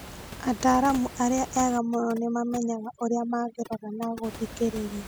Ataramu arĩa ega mũno nĩ mamenyaga ũrĩa mangĩrora na gũthikĩrĩria,